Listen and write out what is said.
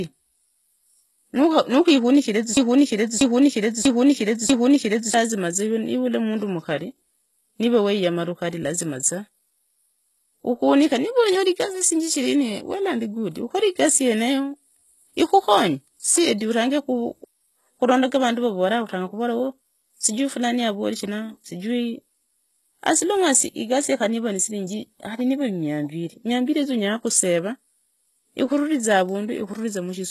nukhikuniza zisoni ive mundu mukari weyama lukari, niva unyoli igasi khari ya shiringi shirini well and good ukhore igasi yeneyo ikhukhonye, si ati urange khuronda ga vandu vavollaa ati ooh sijui fulani avori shina, sijui as long as igasi yeniyi niyashiringi khari nira ni miambili, miambili yezo unyala khuseva ikhurarize avundu ikhudukize mukisundi